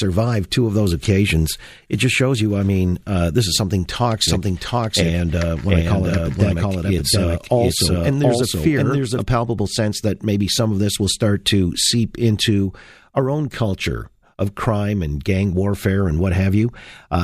survive two of those occasions, it just shows you, I mean, uh, this is something toxic and uh, when I call it epidemic, it's uh, also, and there's a fear, a palpable sense that maybe some of this will start to seep into our own culture of crime and gang warfare and what have you. Uh,